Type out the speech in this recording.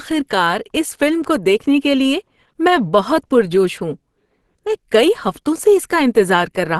آخر کار اس فلم کو دیکھنے کے لیے میں بہت پرجوش ہوں! میں کئی ہفتوں سے اس کا انتظار کر رہا